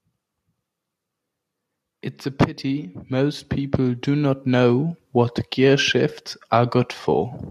It's a pity most people do not know what gearshifts are good for.